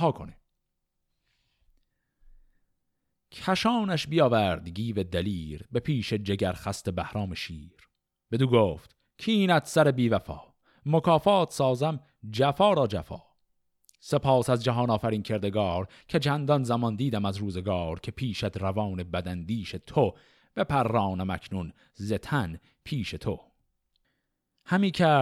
کنه کشانش بیاورد گیو دلیر به پیش جگر خست بهرام شیر بدو گفت کینت سر بی وفا مکافات سازم جفا را جفا سپاس از جهان آفرین کردگار که چندان زمان دیدم از روزگار که پیشت روان بدندیش تو به پران مکنون زتن پیش تو همی کرد